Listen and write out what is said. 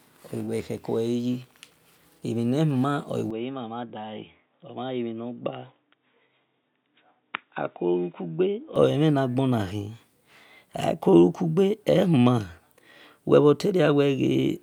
oluwe khe-koe-yi emhi ne human ou wel ghi mhan mha dae akolu kugbe ole emhan naghon na khi akolu kugbe ehiman wel bho toi ria wel